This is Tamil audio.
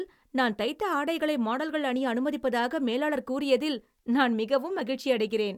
நான் தைத்த ஆடைகளை மாடல்கள் அணிய அனுமதிப்பதாக மேலாளர் கூறியதில் நான் மிகவும் மகிழ்ச்சியடைகிறேன்.